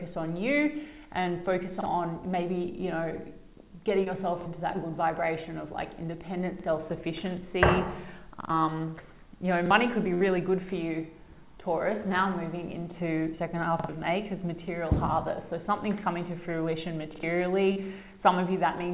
on you and focus on maybe you know getting yourself into that good vibration of like independent self-sufficiency um, you know money could be really good for you Taurus, now moving into second half of May because material harvest. So something's coming to fruition materially. Some of you, that means